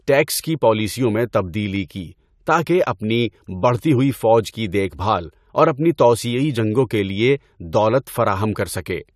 Tax کی پالیسیوں میں تبدیلی کی تاکہ اپنی بڑھتی ہوئی فوج کی دیکھ بھال اور اپنی توسیعی جنگوں کے لیے دولت فراہم کر سکے۔